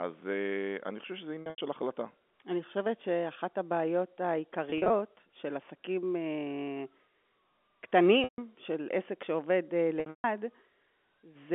אז אה, אני חושב שזה עניין של החלטה. אני חושבת שאחת הבעיות העיקריות של עסקים אה, קטנים, של עסק שעובד אה, לבד, זה